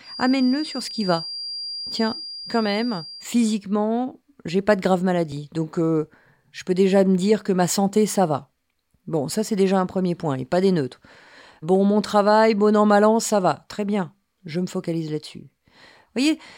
Amène-le sur ce qui va. Tiens, quand même, physiquement, j'ai pas de grave maladie. Donc, euh, je peux déjà me dire que ma santé, ça va. Bon, ça, c'est déjà un premier point, et pas des neutres. Bon, mon travail, bon an, mal an, ça va. Très bien. Je me focalise là-dessus voyez,